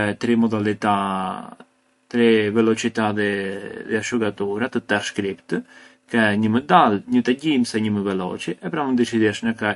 tri modalità- tri velocità di-di asciugatura të tersh kript: ke një më dal, një te gjymsa e një më veloçi e pranë mënd diçidirsh na ke